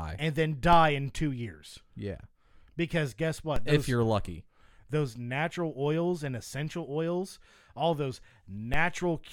And then die in two years. Yeah. Because guess what? Those, if you're lucky. Those natural oils and essential oils, all those natural